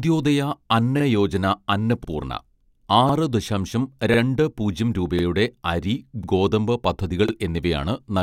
അന്ത്യോദയ അന്ന യോജന അന്നപൂർണ ആറ് ദശാംശം രണ്ട് പൂജ്യം രൂപയുടെ അരി ഗോതമ്പ് പദ്ധതികൾ എന്നിവയാണ്